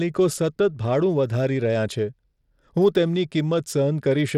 માલિકો સતત ભાડું વધારી રહ્યાં છે, હું તેમની કિંમત સહન કરી